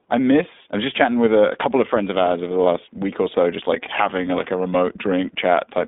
I miss. I was just chatting with a, a, couple of friends of ours over the last week or so, just like having a, like a remote drink chat type